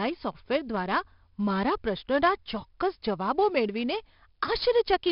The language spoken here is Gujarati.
એ.આઈ. સોફ્ટવેર દ્વારા મારા પ્રશ્નોના ચોક્કસ જવાબો મેળવીને આશ્ચર્યચકિત